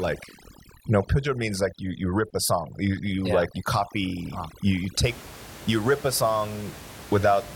like you know, pujol means like you you rip a song. You you yeah. like you copy. uh You you take you rip a song without